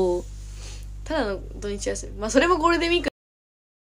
おただの土日休みまあそれもゴールデンウィーク